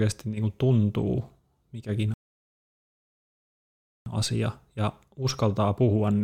oikeasti niin kuin tuntuu mikäkin asia ja uskaltaa puhua